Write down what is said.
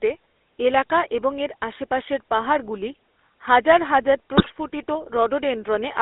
এলাকা এবং এর আশেপাশের পাহাড়গুলি হাজার হাজার প্রস্ফুটিত রডোডেনড্রনে